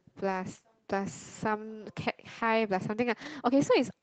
plus plus some Cat High plus something ah okay so is